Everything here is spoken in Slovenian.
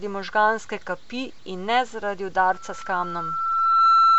možganske kapi in ne zaradi udarca s kamnom.